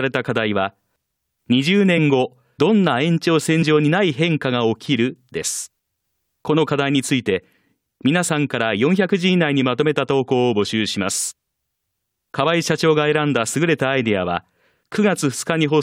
れた課題は20年後どんな延長線上にない変化が起きるですこの課題について皆さんから400字以内にまとめた投稿を募集します河合社長が選んだ優れたアイデアは9月2日に放